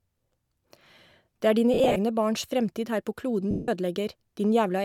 Det er dine egne barns fremtid her på kloden ødelegger, din jævla